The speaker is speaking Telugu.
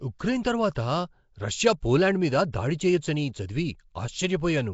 ఉక్రెయిన్ తరువాత రష్యా పోలాండ్ మీద దాడి చేయొచ్చని చదివి ఆశ్చర్యపోయాను.